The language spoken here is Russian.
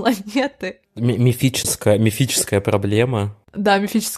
планеты. Мифическая, мифическая проблема. Да, мифическая